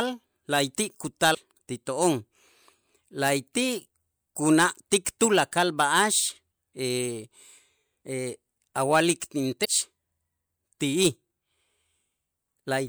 la'ayti' kutal ti to'on la'ayti' kuna'tik tulakal b'a'ax awa'lik intech ti'ij